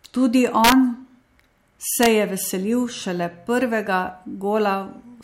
Tudi on se je veselil šele prvega gola v